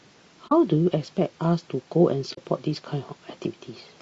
how do you expect us to go and support this kind of activities